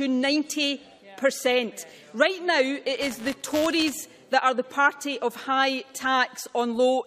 90 per cent. Right now, it is the Tories' that are the party of high tax on